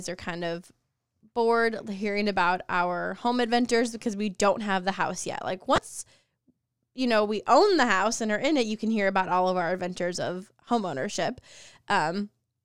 are kind of bored hearing about our home adventures because we don't have the house yet. Like once you know we own the house and are in it, you can hear about all of our adventures of home ownership. Um,